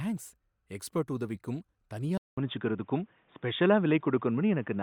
thanks, expert உதவிக்கும் தனியா கவனிச்சுக்குறதுக்கும் ஸ்பெஷலா விலை குடுக்கணும்னு எனக்கு